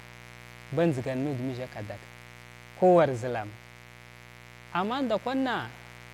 kuwa ʒalam amma nda kwana